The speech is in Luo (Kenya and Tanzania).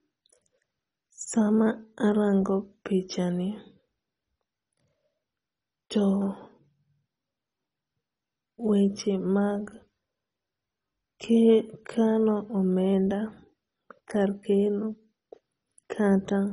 sama arango picha ni to weche mag kano omenda kar keno kata